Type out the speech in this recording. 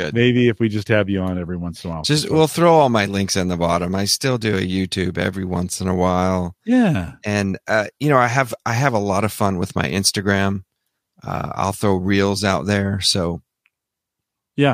Good. Maybe if we just have you on every once in a while. Just we'll throw all my links in the bottom. I still do a YouTube every once in a while. Yeah. And uh, you know, I have I have a lot of fun with my Instagram. Uh, I'll throw reels out there. So yeah,